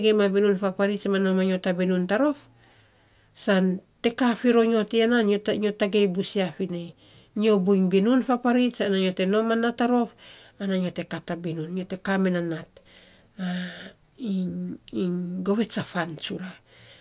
gima binun faparots ma nom a nyo ta binun ta rof. San te kaa firor nyo tiyanan. Nyo tagei bus ya finei, nyo buiny binun fapareits ana nyo te kaa men na nat. goreits a fan tsura.